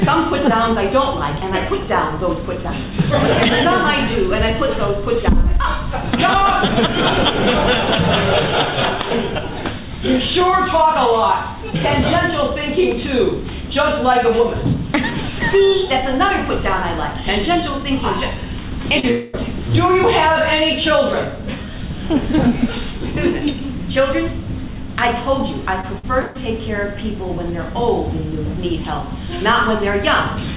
some put downs I don't like, and I put down those put downs. But there's some I do, and I put those put downs Stop! you sure talk a lot. Tangential thinking, too, just like a woman. See, that's another put down I like. Tangential thinking. Interviewer, do you have any children? Susan, children, I told you I prefer to take care of people when they're old and need help, not when they're young.